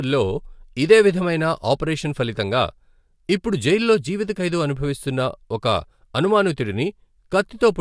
ఇదే విధమైన ఆపరేషన్ ఫలితంగా ఇప్పుడు జైలులో జీవితఖైదు అనుభవిస్తున్న ఒక అనుమానితుడిని కత్తితో